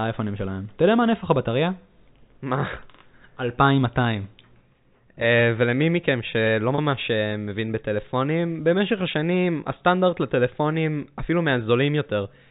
האייפונים שלהם. אתה יודע מה נפח הבטריה? מה? 2200. אה, ולמי מכם שלא ממש אה, מבין בטלפונים, במשך השנים הסטנדרט לטלפונים, אפילו מהזולים יותר,